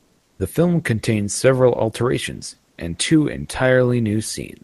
The film contains several alterations, and two entirely new scenes.